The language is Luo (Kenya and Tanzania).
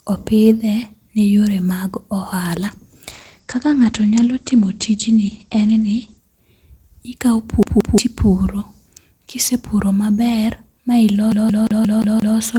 opidhe ni yore mag ohala. Kaka ng'ato nyalo timo tijni en ni ikawo puothi tipuro. Kisepuro maber, ma iloso